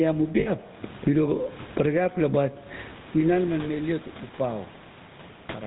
ubiap miro parakgiap tinan laman meliot upau. Orait